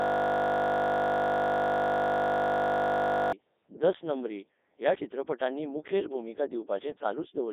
दस नंबरी ह्या चित्रपटांनी मुखेल भुमिका दिवपाचें चालूच दवरलें.